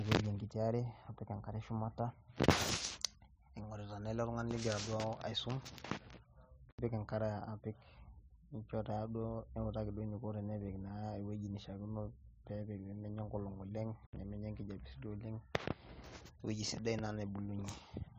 nibukoki enkiti aare , apik enkare shumata , ingorita naa ele tungani lingira aisum, nipik enkare apik , nawutaki duo eniko tenepik naa eweji nishaa kino peepik peemenya enkolong oleng nemenya enkijape siiduo oleng, eweji sidai naa nebulunye